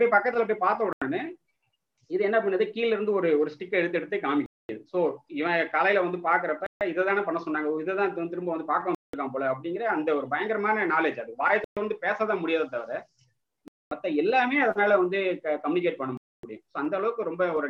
போய் பக்கத்தில் போய் பார்த்த உடனே இது என்ன பண்ணுது கீழ இருந்து ஒரு ஒரு ஸ்டிக்கை எடுத்து எடுத்து காமிக்குது ஸோ இவன் கலையில வந்து பாக்குறப்ப இதை தானே பண்ண சொன்னாங்க இதை தான் திரும்ப வந்து பார்க்க வந்திருக்கான் போல அப்படிங்கிற அந்த ஒரு பயங்கரமான நாலேஜ் அது வாயத்தை வந்து பேசதான் முடியாத தவிர மற்ற எல்லாமே அதனால வந்து கம்யூனிகேட் பண்ண முடியும் ஸோ அந்த அளவுக்கு ரொம்ப ஒரு